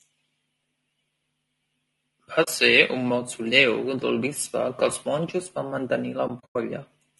Va ser en el mausoleu del bisbe que els monjos van mantenir l'ampolla.